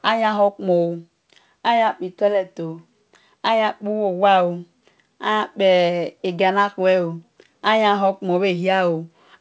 ahor kpon a kpi toilet oo aya kpuwowa ooo ayan kpe egiana khueoo aya kueoo